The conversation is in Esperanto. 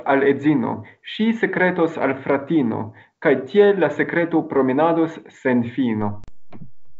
al edzino, ŝi sekretos al fratino, kaj tiel la sekreto promenados sen fino.